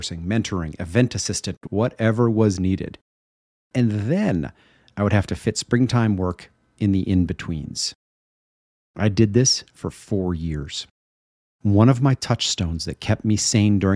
sourcing, mentoring, event assistant, whatever was needed. And then I would have to fit springtime work in the in betweens. I did this for four years. One of my touchstones that kept me sane during